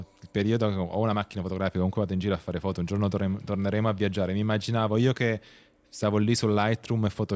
il periodo che ho una macchina fotografica comunque vado in giro a fare foto, un giorno tor- torneremo a viaggiare, mi immaginavo io che stavo lì su Lightroom e